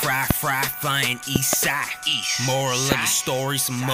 fry, fry, flying east side. East Moral side? of the story, some side.